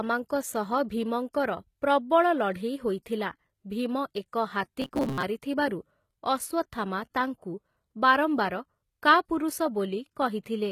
ସହ ଭୀମଙ୍କର ପ୍ରବଳ ଲଢ଼େଇ ହୋଇଥିଲା, ଭୀମ ଏକ ହାତୀକୁ ମାରିଥିବାରୁ ଅଶ୍ୱତ୍ଥାମା ତାଙ୍କୁ ବାରମ୍ବାର କାପୁରୁଷ ବୋଲି କହିଥିଲେ ।